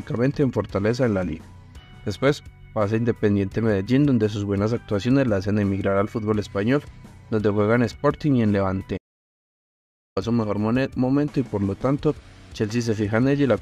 en Fortaleza en la Liga. Después pasa a Independiente Medellín, donde sus buenas actuaciones la hacen emigrar al fútbol español, donde juega en Sporting y en Levante. a su mejor momento y por lo tanto Chelsea se fija en ella y la